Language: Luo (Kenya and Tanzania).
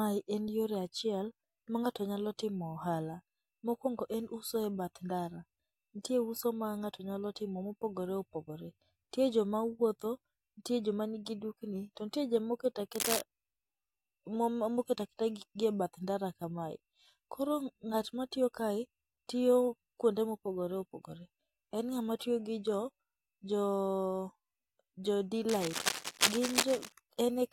Ma en yore achiel ma ng'ato nyalo timo ohala. Mokuongo en uso e bath ndara. Nitie uso ma ng'ato nyalo timo mopogore opogore. Nitie joma wuotho, nitie joma nigi dukni to nitie joma oketa keta mo mo moketa keta gik gi e bath ndara kamae. Koro ng'at ma tiyo kae, tiyo kuonde mopogore opogore, en ng'ama tiyo gi jo jo delight. Gin jo en e